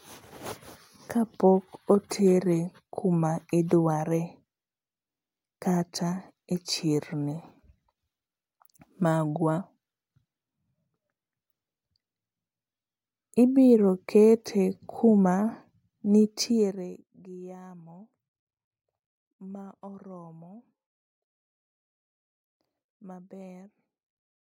kapok otere kuma idware kata e chirni magwa. Ibiro kete kuma nitiere gi yamo ma oromo maber